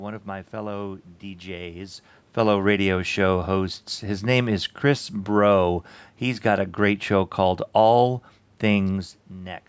one of my fellow DJs, fellow radio show hosts. His name is Chris Bro. He's got a great show called All Things Next.